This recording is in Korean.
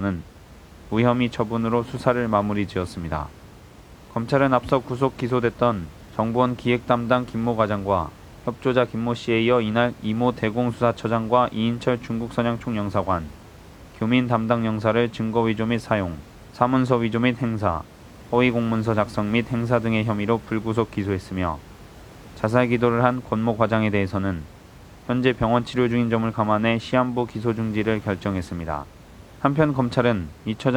무혐의 처분으로 수사를 마무리 지었습니다. 검찰은 앞서 구속 기소됐던 정보원 기획 담당 김모 과장과 협조자 김모 씨에 이어 이날 이모 대공수사처장과 이인철 중국 선양 총영사관, 교민 담당 영사를 증거 위조 및 사용, 사문서 위조 및 행사, 허위 공문서 작성 및 행사 등의 혐의로 불구속 기소했으며 자살 기도를 한 권모 과장에 대해서는 현재 병원 치료 중인 점을 감안해 시한부 기소 중지를 결정했습니다. 한편 검찰은 이 처장의